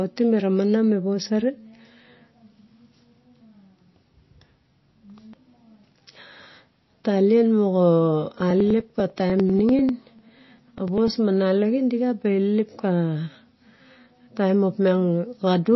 lukautim eramong me vosaren. Talien moxa a lelep ka, taem ningin a vos manaligin, di xa be lelep ka taim opmiang moxa